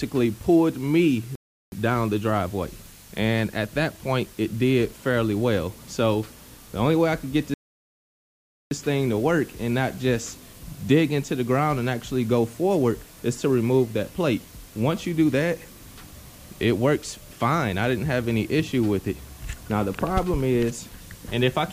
basically pulled me down the driveway. And at that point, it did fairly well. So the only way I could get this thing to work and not just dig into the ground and actually go forward is to remove that plate. Once you do that, it works fine. I didn't have any issue with it. Now the problem is and if I